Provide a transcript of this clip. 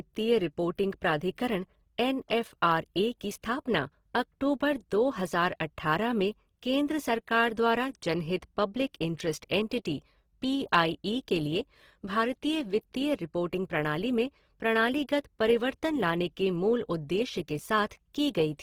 वित्तीय रिपोर्टिंग प्राधिकरण N F R A की स्थापना अक्टूबर दो हज़ार अट्ठारह में केंद्र सरकार द्वारा जनहित public interest entity P I E के लिए भारतीय वित्तीय रिपोर्टिंग प्रणाली में प्रणालीगत परिवर्तन लाने के मूल उद्देश्य के साथ की गई